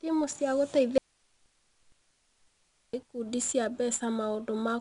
Timu cia gũteithĩrĩria ikundi cia mbeca maũndũ ma